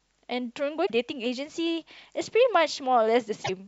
and through going dating agency is pretty much more or less the same